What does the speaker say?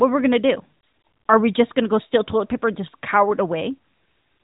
what we're going to do are we just going to go steal toilet paper and just cower away